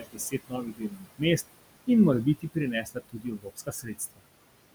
deset novih delovnih mest in morebiti prinesla tudi evropska sredstva.